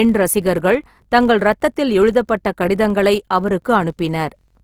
பெண் ரசிகர்கள் தங்கள் இரத்தத்தில் எழுதப்பட்ட கடிதங்களை அவருக்கு அனுப்பினர்.